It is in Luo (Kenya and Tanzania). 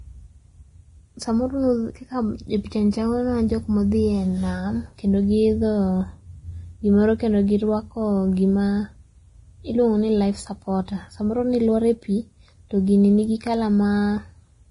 samoro nudh kaka e pichani chalona jok modhie nam kendo giidho gimoro kendo girwako gima iluongo ni life supporter. Samoro nilwar e pii to gini nigi kala ma